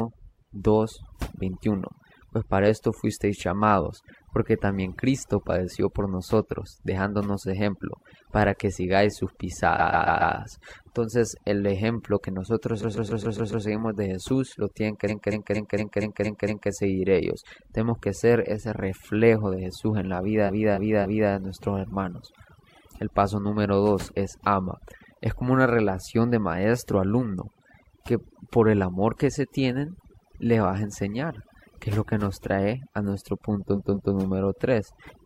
2, 21. Pues para esto fuisteis llamados, porque también Cristo padeció por nosotros, dejándonos ejemplo, para que sigáis sus pisadas. Entonces el ejemplo que nosotros seguimos de Jesús lo tienen que seguir ellos. Tenemos que ser ese reflejo de Jesús en la vida de nuestros hermanos. El paso número 2 es ama. Es como una relación de maestro-alumno, que por el amor que se tienen, le vas a enseñar, que es lo que nos trae a nuestro punto número 3,